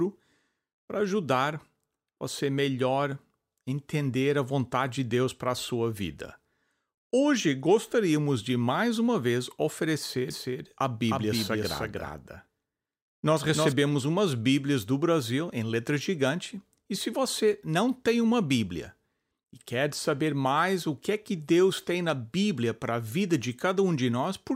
para ajudar você melhor entender a vontade de Deus para a sua vida. Hoje gostaríamos de mais uma vez oferecer a Bíblia Sagrada. Nós recebemos umas Bíblias do Brasil em letra gigante, e se você não tem uma Bíblia, e quer saber mais o que é que Deus tem na Bíblia para a vida de cada um de nós, por